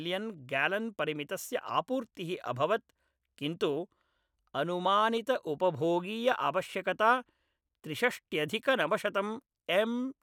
million gallon परिमितस्य आपूर्तिः अभवत् किन्तु अनुमानितउपभोगीयआवश्यकता त्रिषष्ट्यधिकनवशतं एम्